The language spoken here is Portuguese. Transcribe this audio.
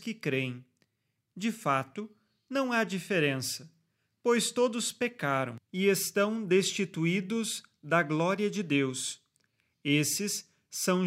que creem. De fato, não há diferença, pois todos pecaram e estão destituídos da glória de Deus. Esses são